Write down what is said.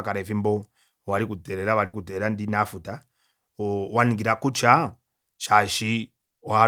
vakala efimbo wali kuteelela wali kuteelela ndee inaafuta oo waningila kutya shaashi